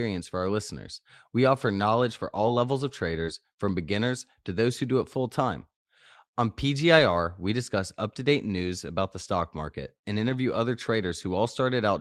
for our listeners. We offer knowledge for all levels of traders, from beginners to those who do it full time. On PGIR, we discuss up to date news about the stock market and interview other traders who all started out